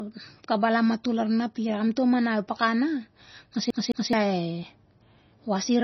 kabalan matol larna ap diki rak ep pakan na ngasin kai wasira